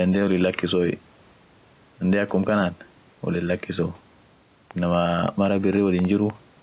dandee wol hinlakisuey, dandee akum kanan wol hin lakissu, inamaa marra birri wollin jirru